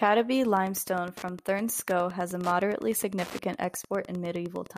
Cadeby limestone from Thurnscoe was a moderately significant export in medieval